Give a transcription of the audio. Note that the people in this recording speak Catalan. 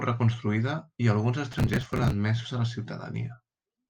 reconstruïda i alguns estrangers foren admesos a la ciutadania.